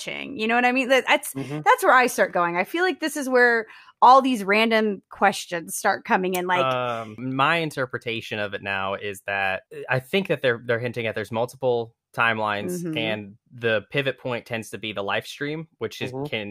You know what I mean? That's mm-hmm. that's where I start going. I feel like this is where all these random questions start coming in. Like um, my interpretation of it now is that uh, I think that they're they're hinting at there's multiple timelines mm-hmm. and the pivot point tends to be the Lifestream which is, mm-hmm. can